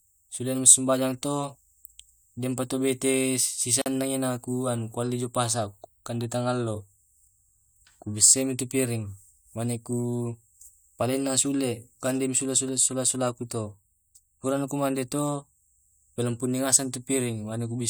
sudah masembayang to den tu bete yang kuali ku kande tengah allo ku bisei tu piring mane ku ngenak sule ku kande ke sola-solaku pra ma kumande toh kulumpiki ngaseng i piring bar uku